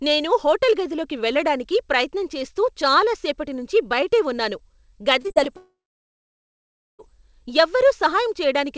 నేను హోటల్ గదిలోకి వెళ్ళడానికి ప్రయత్నం చేస్తూ చాలా సేపటినుంచి బయటే ఉన్నాను, గది తలుపు ఎవ్వరు సహాయం చెయ్యడానికి